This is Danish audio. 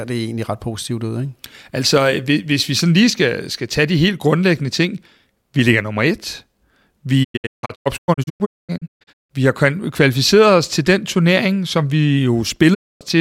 det egentlig ret positivt ud. Ikke? Altså, øh, hvis vi sådan lige skal, skal tage de helt grundlæggende ting, vi ligger nummer et, vi øh, har topscoren i Superligaen, vi har kvalificeret os til den turnering, som vi jo spillede til